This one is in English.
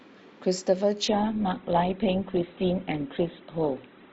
Christopher Chia Mak Lai Peng Christine and Chris Ho